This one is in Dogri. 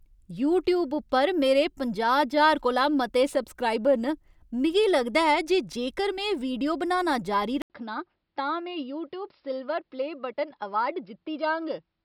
यूट्यूब उप्पर मेरे पंजाह् ज्हार कोला मते सब्सक्राइबर न। मिगी लगदा ऐ जे जेकर में वीडियो बनाना जारी रक्खना तां में "YouTube silver play button" award जित्ती जाङ।